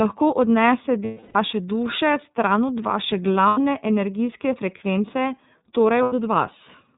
lahko odnese vaše duše stran od vaše glavne energijske frekvence, torej od vas.